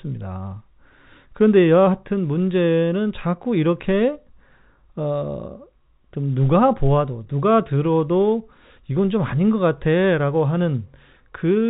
어렵습니다. 그런데 여하튼 문제는 자꾸 이렇게 어, 좀 누가 보아도 누가 들어도 이건 좀 아닌 것 같아라고 하는